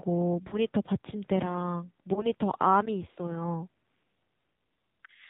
싶다고 모니터 받침대랑 모니터 암이 있어요.